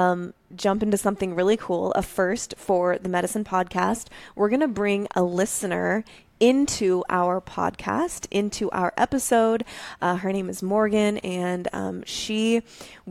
um, jump into something really cool a first for the medicine podcast. We're going to bring a listener into our podcast, into our episode. Uh, her name is Morgan, and um, she,